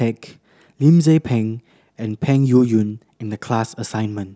Teck Lim Tze Peng and Peng Yuyun in the class assignment